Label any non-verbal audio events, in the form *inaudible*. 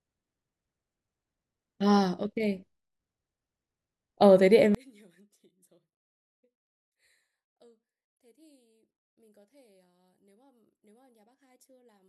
À ok. Ờ thế thì em *laughs* biết nhiều hơn chị rồi. Ừ, thế thì mình có thể ờ, nếu mà nếu mà nhà bác hai chưa làm